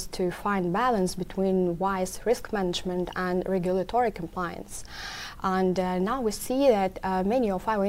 to find balance between wise risk management and regulatory compliance. And uh, now we see that uh, many of our